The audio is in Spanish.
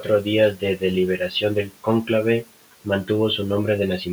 cuatro días de deliberación del cónclave, mantuvo su nombre de